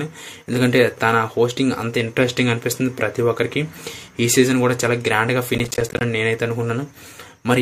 ఎందుకంటే తన హోస్టింగ్ అంత ఇంట్రెస్టింగ్ అనిపిస్తుంది ప్రతి ఒక్కరికి ఈ సీజన్ కూడా చాలా గ్రాండ్గా ఫినిష్ చేస్తారని నేనైతే అనుకున్నాను మరి